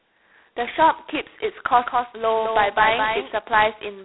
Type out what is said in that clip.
the shop keeps its costs low by buying its supplies in